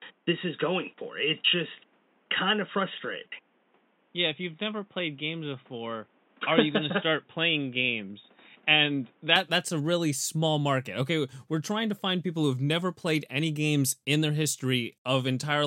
this is going for. It's just kind of frustrating. Yeah, if you've never played games before, are you going to start playing games and that that's a really small market okay we're trying to find people who've never played any games in their history of entire